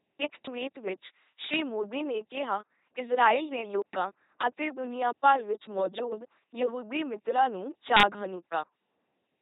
ਇੱਕ ਟਵੀਟ ਵਿੱਚ ਸ਼੍ਰੀ ਮੋਦੀ ਨੇ ਕੀਹਾ, ਇਜ਼ਰਾਈਲ ਦੇ ਲੋਕਾਂ ਅਤੇ ਦੁਨੀਆ ਭਰ ਵਿੱਚ ਮੌਜੂਦ ਯਹੂਦੀ ਮਿੱਤਰਾਂ ਨੂੰ ਚਾਗ ਹਨੁਕਾ।